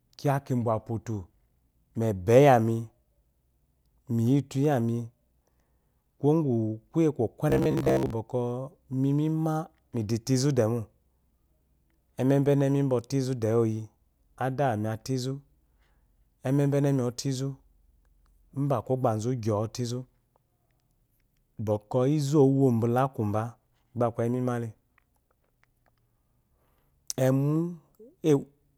kiya kibwa puty mebe yami miyitu yami kuwo gu kuye kokweremede gu bwɔkwɔ mimima iditaizu demo emmebenemi ba ofaizu de oyi adawami afaizu emmebenemo ofaizu mba kogbazu agyoo otaizu bwɔkwɔ izu owo bela akuba gbakyi mimale emu